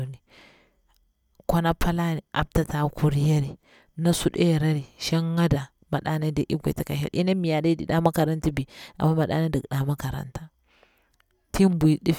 mi, kwana palani apta ta kuriyari, na suɗa yarari shanga daa madana diya ik gwaditi aka hyel, ina miya ɗa yaɗi da makaranti bi amma madana dak ɗa makaranta ti bwi difi